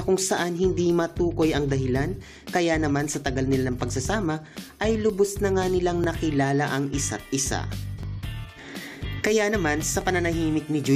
kung saan hindi matukoy ang dahilan kaya naman sa tagal nilang pagsasama ay lubos na nga nilang nakilala ang isa't isa. Kaya naman sa pananahimik ni Julia